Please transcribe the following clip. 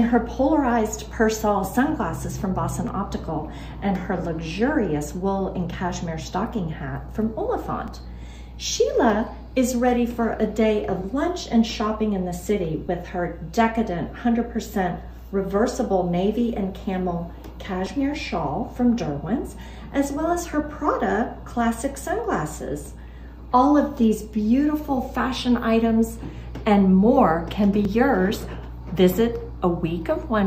her polarized Persol sunglasses from Boston Optical, and her luxurious wool and cashmere stocking hat from Oliphant. Sheila is ready for a day of lunch and shopping in the city with her decadent 100% reversible navy and camel cashmere shawl from Derwent's, as well as her Prada classic sunglasses. All of these beautiful fashion items and more can be yours. Visit a week of